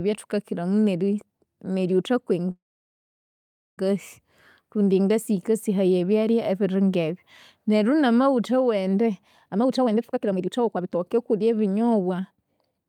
ebyathukiramunu eri, neryuthaku engasi. Kundi engasi yikasihaya ebyalya ebiri ngebyu, neryo namaghutha wende, amaghutha wende thukakiramunu eryuthaghu okwabitoke okuli ebinyobwa,